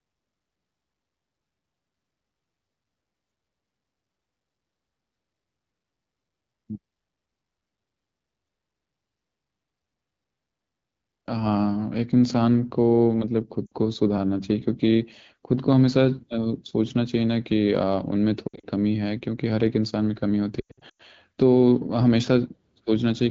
हाँ एक इंसान को मतलब खुद को सुधारना चाहिए क्योंकि खुद को हमेशा अ, सोचना चाहिए ना कि अ, उनमें थोड़ी कमी है क्योंकि हर एक इंसान में कमी होती है तो हमेशा सोचना चाहिए